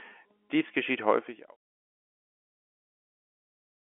Dies geschieht häufig auch durch Stiche, deren erreichte Anzahl hier